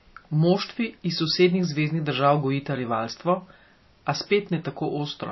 Moštvi iz sosednjih zveznih držav gojita rivalstvo, a spet ne tako ostro.